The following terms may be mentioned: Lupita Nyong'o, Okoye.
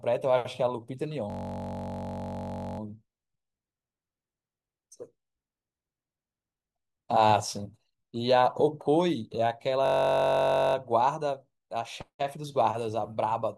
interpreta, eu acho que é a Lupita Nyong'o. Ah, sim. E a Okoye é aquela guarda, a chefe dos guardas, a braba,